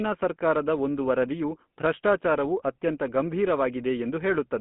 ಸರ್ಕಾರದ ಒಂದು ವರದಿಯು ಭ್ರಷ್ಟಾಚಾರವು "ಅತ್ಯಂತ ಗಂಭೀರವಾಗಿದೆ" ಎಂದು ಹೇಳುತ್ತದೆ.